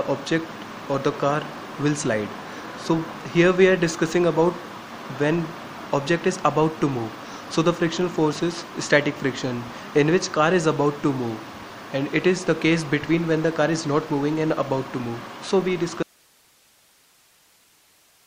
the object or the car will slide so here we are discussing about when object is about to move so the frictional force is static friction in which car is about to move and it is the case between when the car is not moving and about to move. So we discuss